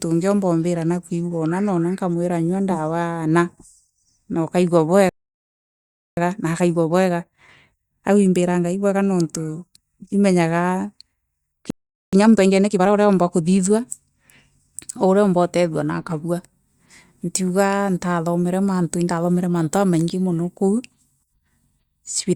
ûngi no ombire nawikûa ûna na ûna nkamwira nyoa ndawa na na ûkaigûa bwega na akigûa bwega aû imbiraa ngai ibwega nontû imenyaga inya mûntû anyene kibara ûra aûmbaa kûthithûa, ûra aûmba ûrethûa na akabija niriiga ntathomere mantû, indathomere mantû jamaingi misho koû